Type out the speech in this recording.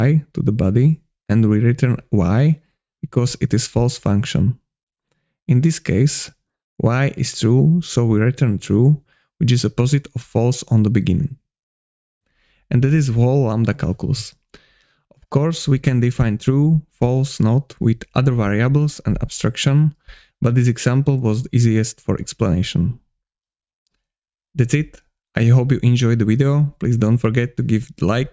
y to the body and we return y because it is false function. In this case, y is true, so we return true, which is opposite of false on the beginning. And that is whole lambda calculus. Of course, we can define true, false, not with other variables and abstraction, but this example was the easiest for explanation. That's it. I hope you enjoyed the video. Please don't forget to give like